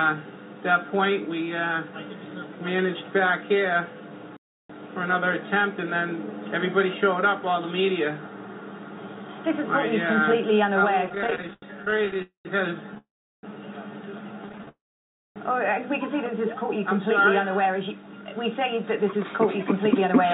at that point, we uh, managed back here for another attempt, and then everybody showed up, all the media. This has caught you uh, completely unaware. So, oh, uh, we can see that this has caught you completely unaware as you. We say that this has caught you completely unaware, obviously.